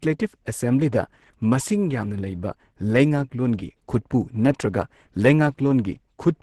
ꯑꯦꯁꯦꯝꯕ꯭ꯂꯤꯗ ꯃꯁꯤꯡ ꯌꯥꯝꯅ ꯂꯩꯕ ꯂꯥꯉꯥꯛꯂꯣꯟꯒꯤ ꯈꯨꯠꯄꯨ ꯅꯠꯇ꯭ꯔꯒ ꯂꯩꯉꯥꯛꯂꯣꯟꯒꯤ